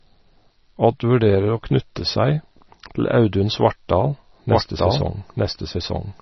Odd vurderer å knytte seg til Audun Svartdal neste sesong.